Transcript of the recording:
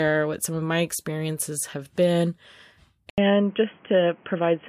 what some of my experiences have been and just to provide